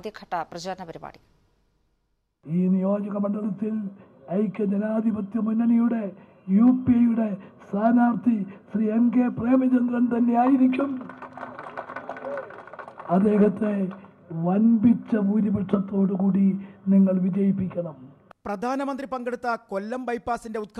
ആദ്യഘട്ട പ്രചാരണ പരിപാടി ഈ നിയോജക മണ്ഡലത്തിൽ ഐക്യ ജനാധിപത്യ മുന്നണിയുടെ യു പി എയുടെ സ്ഥാനാർത്ഥി ശ്രീ എൻ കെ പ്രേമചന്ദ്രൻ തന്നെയായിരിക്കും അദ്ദേഹത്തെ വൻപിച്ച ഭൂരിപക്ഷത്തോടു കൂടി നിങ്ങൾ വിജയിപ്പിക്കണം പ്രധാനമന്ത്രി പങ്കെടുത്ത കൊല്ലം ബൈപ്പാസിന്റെ